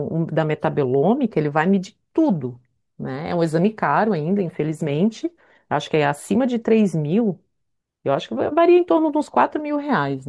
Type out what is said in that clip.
o da metabolômica, ele vai medir tudo, né? É um exame caro ainda, infelizmente. Acho que é acima de 3 mil. Eu acho que varia em torno de uns 4 mil reais,